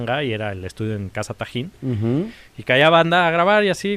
y era el estudio en Casa Tajín. y que Y caía banda a grabar y así,